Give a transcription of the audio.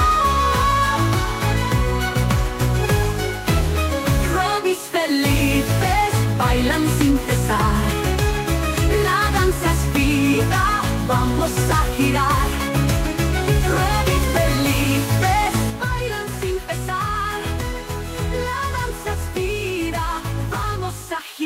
bailan sin cesar. La danza es vamos a girar. Ruedas felices bailan sin pesar. La danza es vamos a